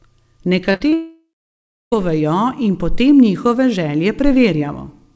Nekateri povejo in potem njihove želje preverjamo.